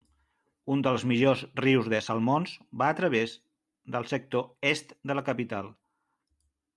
Un dels millors rius de salmons va a través del sector est de la capital.